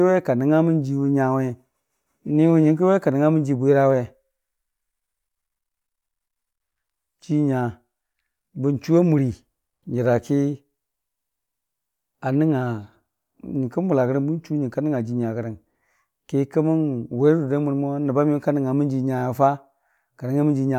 we ka nəngnga mʊwʊ jiinyawe, niwu nyəng ki we ka nəngnga mʊnwʊi jiibwirawe, Jiinya bənchuwa muri nyəraki a nəngnga nyən kən mʊla rəgəng bən chu nyəngka nəngnga jiinya grəng ki kəmən wer dudannʊn mo nəba miyəm ka nəngngamən jiinyawe ka nəngngamən jiinyawe